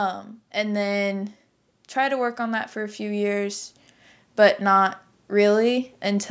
Um, and then try to work on that for a few years, but not really until